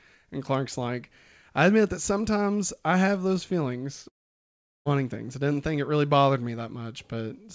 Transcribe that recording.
And Clark's like, I admit that sometimes I have those feelings wanting things. I didn't think it really bothered me that much, but